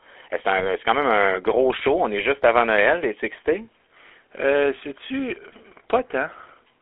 C'est quand même un gros show. On est juste avant Noël. Es-tu excité? cest tu Pas tant.